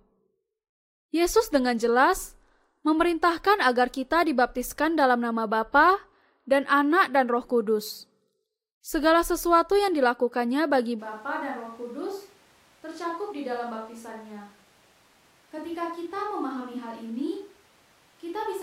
Yesus dengan jelas memerintahkan agar kita dibaptiskan dalam nama Bapa dan Anak dan Roh Kudus. Segala sesuatu yang dilakukannya bagi Bapa dan Roh Kudus tercakup di dalam baptisannya. Ketika kita memahami hal ini, kita bisa